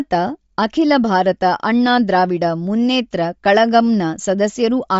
ಆತ ಅಖಿಲ ಭಾರತ ಅಣ್ಣಾ ದ್ರಾವಿಡ ಮುನ್ನೇತ್ರ ಕಳಗಂನ ಸದಸ್ಯರೂ